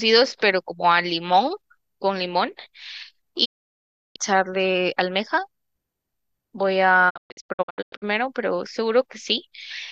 cocidos, pero como a limón, con limón. echarle almeja. Voy a pues probarla primero, pero seguro que sí.